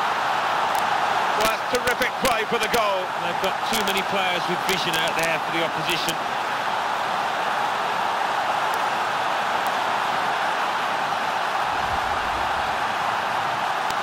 Well, that's terrific play for the goal. They've got too many players with vision out there for the opposition.